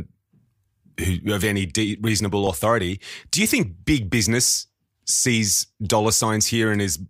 who, of any de- reasonable authority. Do you think big business sees dollar signs here and is